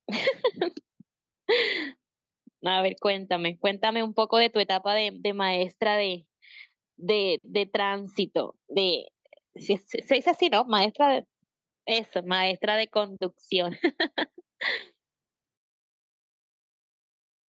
A ver, cuéntame, cuéntame un poco de tu etapa de, de maestra de, de, de tránsito, de, se, se- se dice así, ¿no? Maestra de, eso, maestra de conducción.